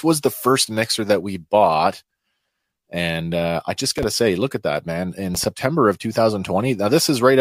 was the first mixer that we bought. And uh, I just got to say, look at that, man. In September of 2020, now this is right